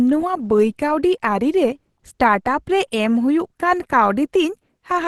ᱱᱚᱶᱟ ᱵᱟᱹᱭ ᱠᱟᱹᱣᱰᱤ ᱟᱹᱨᱤ ᱨᱮ ᱥᱴᱟᱨᱴᱟᱯ ᱨᱮ ᱮᱢ ᱦᱩᱭᱩᱜ ᱠᱟᱱ ᱠᱟᱹᱣᱰᱤ ᱛᱮᱧ